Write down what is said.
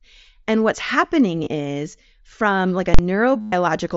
And what's happening is from like a neurobiological